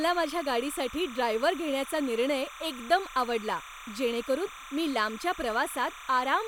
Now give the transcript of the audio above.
माझ्या गाडीसाठी ड्रायव्हर घेण्याचा निर्णय एकदम आवडला, जेणेकरून मी लांबच्या प्रवासात आराम